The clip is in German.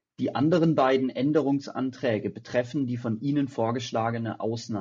Die anderen beiden Änderungsanträge betreffen die von Ihnen vorgeschlagene Ausnahme.